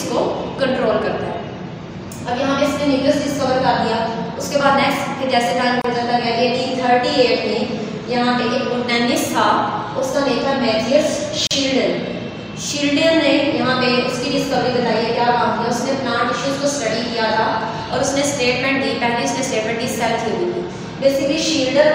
को कंट्रोल करता है अब यहाँ पे इसने न्यूक्लियस डिस्कवर कर दिया उसके बाद नेक्स्ट जैसे टाइम हो जाता है एटीन थर्टी एट में यहाँ पे एक बोटैनिस्ट था उसका नेम था मैथियस शील्डन शील्डन ने यहाँ पे उसकी डिस्कवरी बताई है क्या काम किया उसने प्लांट टिश्यूज को स्टडी किया था और उसने स्टेटमेंट दी पहले उसने स्टेटमेंट दी सेल थ्योरी की बेसिकली शील्डन